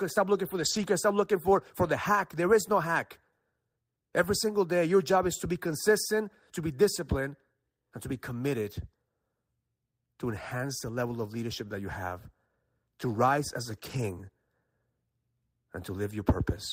stop looking for the secret, stop looking for, for the hack. There is no hack. Every single day, your job is to be consistent, to be disciplined, and to be committed to enhance the level of leadership that you have, to rise as a king, and to live your purpose.